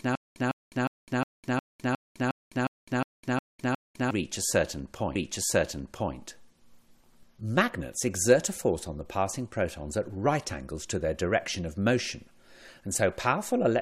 reach a certain point. Magnets exert a force on the passing protons at right angles to their direction of motion, and so powerful